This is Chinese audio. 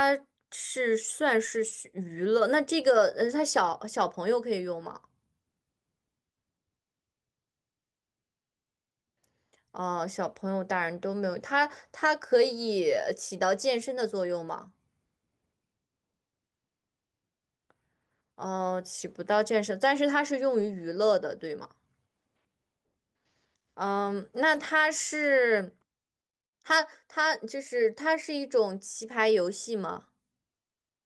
是算是需娱乐，那这个呃，它小小朋友可以用吗？啊、小朋友、大人都没有，它它可以起到健身的作用吗？哦、起不到健身，但是它是用于娱乐的，对吗？嗯，那它是它它就是它是一种棋牌游戏吗？